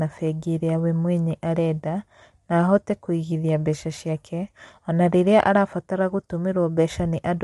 na bengi ĩrĩa we mwenye arenda, na ahote kũigithia mbeca ciake, ona rĩrĩa arabatara gũtũmĩrwo mbeca nĩ andũ